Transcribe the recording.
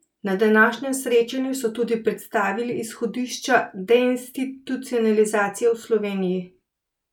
Na današnjem srečanju so tudi predstavili izhodišča deinstitucionalizacije v Sloveniji.